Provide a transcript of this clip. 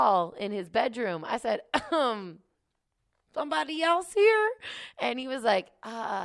in his bedroom. I said, um, somebody else here? And he was like, uh,